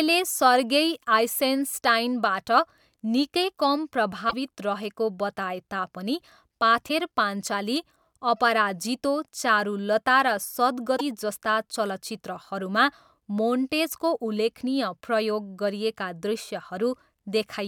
Sergei आइसेनस्टाइनबाट निकै कम प्रभावित रहेको बताए तापनि पाथेर पाञ्चाली, अपराजितो, चारुलता र सदगति जस्ता चलचित्रहरूमा मोन्टेजको उल्लेखनीय प्रयोग गरिएका दृश्यहरू